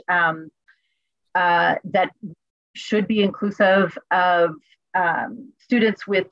um, uh, that should be inclusive of um, students with